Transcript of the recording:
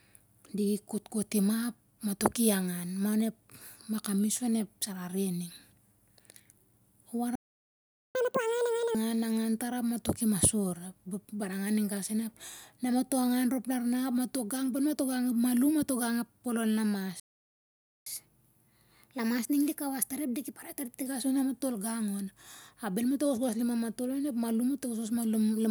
diki kotkotima ap mato ki angan ma onep akamis onnep sarere ning awarai mato angan angan angan angan tar mato ki masur ap ep barangan niga sen ap namato angan rop ralna mato gang bel mato gang ep malum mato gang ep polon tamas, lamas ring di kawas tari ap diki parai tari tiga suna matol gang on ap bel mato gosgos liman matol onep malum mato gosgos nalum lik